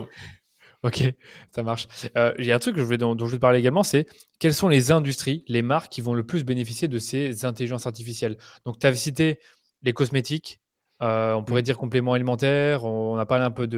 Ok, ça marche. Euh, il y a un truc que je dont, je voulais te parler également, c'est quelles sont les industries, les marques qui vont le plus bénéficier de ces intelligences artificielles. Donc, tu as cité les cosmétiques, euh, on pourrait dire compléments alimentaires, on, a parlé un peu